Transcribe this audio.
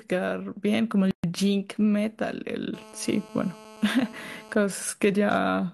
identificar bien, como el jink metal, el, sí, bueno, cosas que ya